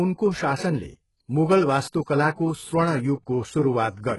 उनको शासनले मुगल वास्तुकलाको स्वर्ण युगको सुरुवात गर्यो।